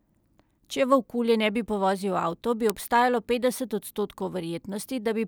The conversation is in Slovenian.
Če volkulje ne bi povozil avto, bi obstajalo petdeset odstotkov verjetnosti, da bi